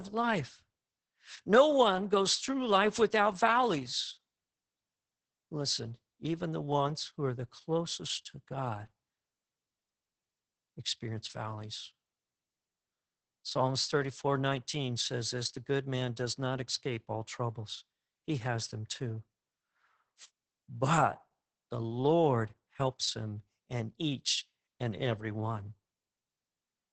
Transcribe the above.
of life. No one goes through life without valleys. Listen, even the ones who are the closest to God experience valleys. Psalms 34 19 says this The good man does not escape all troubles, he has them too. But the Lord helps him and each and every one.